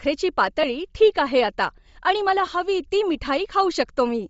साखरेची पातळी ठीक आहे आता आणि मला हवी ती मिठाई खाऊ शकतो मी.